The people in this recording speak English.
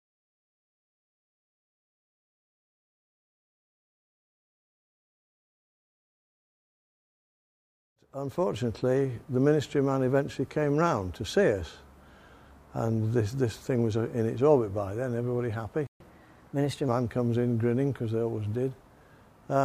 Unfortunately, the ministry man eventually came round to see us and this, this thing was uh, in its orbit by then, everybody happy. Ministry man comes in grinning, because they always did.